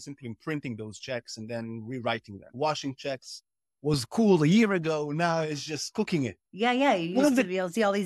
simply printing those checks and then rewriting them. Washing checks was cool a year ago. Now it's just cooking it. Yeah, yeah. You used to be able to see all these